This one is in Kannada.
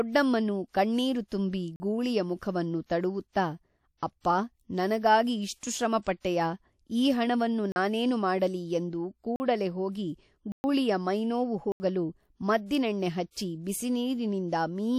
ದೊಡ್ಡಮ್ಮನು ಕಣ್ಮೀರು ತುಂಬಿ ಗೂಳಿಯ ಮುಖವನ್ನು ತಡವುತ್ತ, ಅಪ್ಪಾ ನನಗಾಗಿ ಇಷ್ಟು ಶ್ರಮ ಪಟ್ಟೆಯಾ ಈ ಹಣವನ್ನು ನಾನೇನು ಮಾಡಲಿ ಎಂದು ಕೂಡಲೇ ಹೋಗಿ ಗೂಳಿಯ ಮೈನೋವು ಹೋಗಲು ಮದ್ದಿನೆಣ್ಣೆ ಹಚ್ಚಿ ಬಿಸಿನೀರಿನಿಂದ